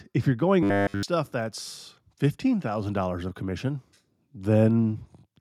if you're going after stuff that's fifteen thousand dollars of commission, then